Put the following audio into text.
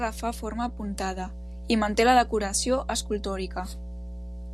agafar forma apuntada, i manté la decoració escultòrica.